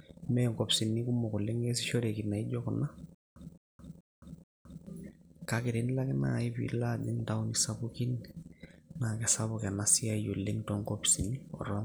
me nkopisini kumok oleng' eesishoreki naijo kuna kake tenilo ake nai pilo ajing' intaoni sapukin, na kesapuk enasiai oleng' tonkopisini o